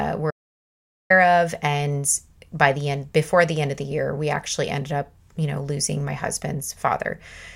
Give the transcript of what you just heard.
of were aware of and by the end before the end of the year we actually ended up you know losing my husband's father